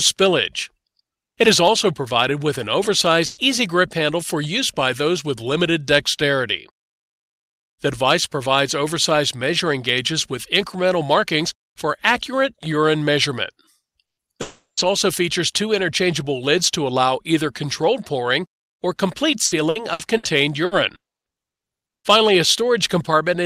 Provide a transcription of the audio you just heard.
spillage. It is also provided with an oversized easy grip handle for use by those with limited dexterity. The device provides oversized measuring gauges with incremental markings for accurate urine measurement. The also features two interchangeable lids to allow either controlled pouring or complete sealing of contained urine. Finally, a storage compartment